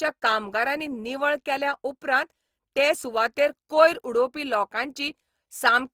कामगारांनी निवळ केल्या उपरांत ते सुवातेर कोयर उडोवपी लोकांची सामकी